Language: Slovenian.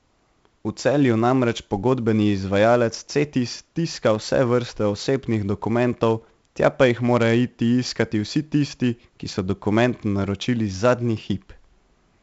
V Celju namreč pogodbeni izvajalec Cetis tiska vse vrste osebnih dokumentov, tja pa jih morajo iti iskat vsi tisti, ki so dokument naročili zadnji hip.